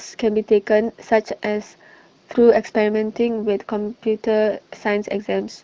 can be taken such as through experimenting with computer science exams